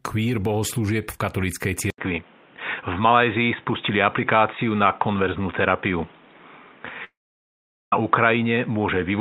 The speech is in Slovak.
queer bohoslúžieb v katolíckej cirkvi. V Malajzii spustili aplikáciu na konverznú terapiu. Ukrajine môže vyvolať